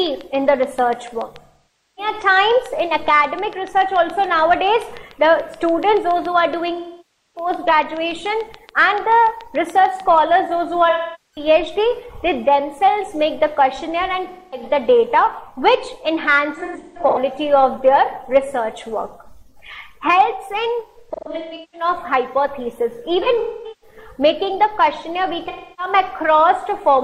in the research work. times in academic research also nowadays the students those who are doing post graduation and the research scholars those who are phd they themselves make the questionnaire and the data which enhances the quality of their research work helps in formulation of hypothesis even while making the questionnaire we across to